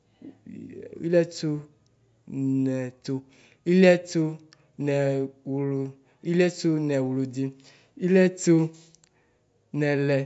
ɩlɩɛtʋ nɛtu, ɩliɩɛtu nɛwlʋ, ɩlɩɛtu nɛwlʋdi, ilɩɛtu nɛlɛ,